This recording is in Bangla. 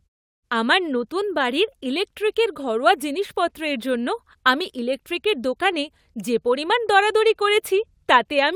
আমার নতুন বাড়ির ইলেকট্রিকের ঘরোয়া জিনিসপত্রের জন্য আমি ইলেকট্রিকের দোকানে যে পরিমাণ দরাদরি করেছি তাতে আমি